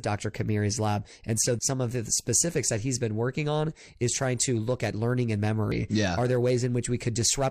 Dr. Kemere's lab. And so some of the specifics that he's been working on is trying to look at learning and memory. Yeah. Are there ways in which we could disrupt